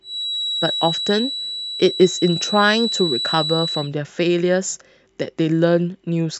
but often it is in trying to recover from their failures that they learn new